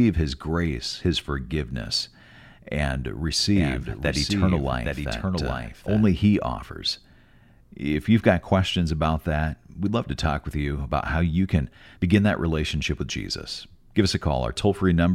his grace, his forgiveness, and receive that eternal life that uh, only he offers. If you've got questions about that, we'd love to talk with you about how you can begin that relationship with Jesus. Give us a call. Our toll free number